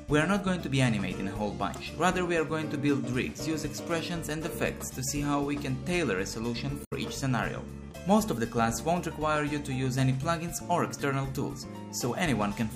We are not going to be animating a whole bunch, rather we are going to build rigs, use expressions and effects to see how we can tailor a solution for each scenario. Most of the class won't require you to use any plugins or external tools, so anyone can